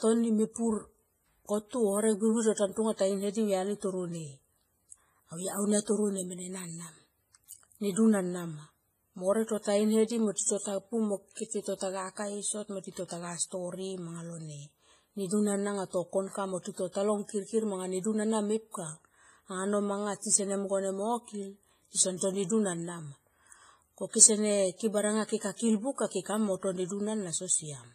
toni mepur koto horek birbir tota tonga ti in nadi au yali toro ne aunia toro ne mene na ma nedun ana ma. Mo horek birbir tota in hedi mo tito ta pu mo tito ga ka e sot mo tito ta story ma anga lo ne dun ana nga to kon ka mo tito ta long kirkir monga ke dun ano mepka anga no manga tisane mung kone mo kilitisan to nedun ana ma ko kesene bananga keka kil buka ke kamui mo to ne dun ana so siam